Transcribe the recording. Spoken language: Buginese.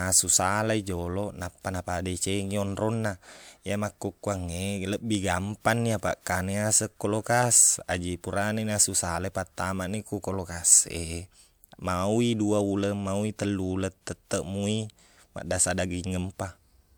nanasu salai joloq, nappa napadecengi onrongna. Iye makkukkuang e, lebbi gampangni, apaq kani aseng kulukas. Aji puarani nasu salai, pattamani ko kulukas e. Maui dua uleng, maui tellu uleng, tetteq moi maqdasa daging mpa.